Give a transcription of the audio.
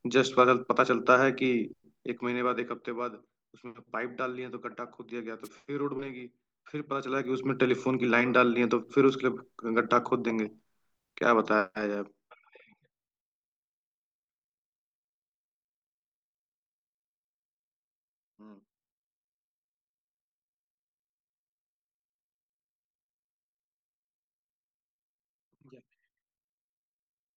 just पता पता चलता है कि एक महीने बाद एक हफ्ते बाद उसमें पाइप डाल लिए तो गड्ढा खोद दिया गया तो फिर रोड बनेगी फिर पता चला कि उसमें टेलीफोन की लाइन डाल लिए तो फिर उसके लिए गड्ढा खोद देंगे क्या बताया जाए हम्म या-